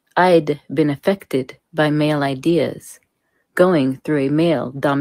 I'd been affected by male ideas, going through a male-dominated